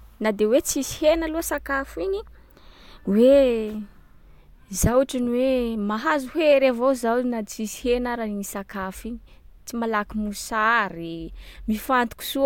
na de hoe tsisy hena loha sakafo iny, hoe zaho ohatry ny hoe mahazo hery avao zaho na tsisy hena ara iny sakafo iny. Tsy malaky mosary, mifantoky soa